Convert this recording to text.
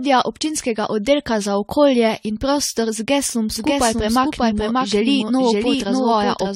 vodja občinskega oddelka za okolje in prostor z geslom Skupaj premaknimo želi novo pot razvoja